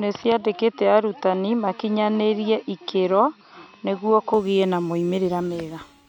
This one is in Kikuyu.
nĩciandĩkĩte arutani makinyanĩirie ikĩro nĩguo kũgĩe na moimĩrĩra mega